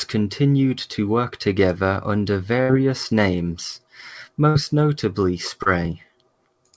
continued to work together under various names, most notably Spray.